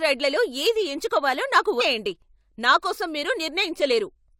రైడ్లలో ఏది ఎంచుకోవాలో నాకు వదిలేయండి, నా కోసం మీరు నిర్ణయించలేరు.